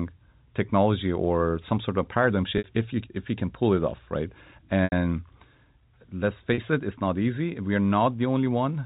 technology or some sort of paradigm shift if you if you can pull it off, right? And let's face it, it's not easy. We are not the only one